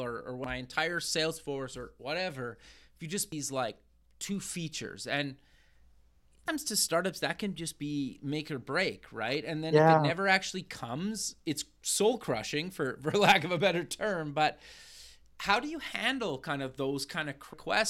or my entire sales force or whatever, if you just these like two features. And sometimes to startups, that can just be make or break, right? And then yeah. if it never actually comes, it's soul crushing for, for lack of a better term. But how do you handle kind of those kind of crazy requests,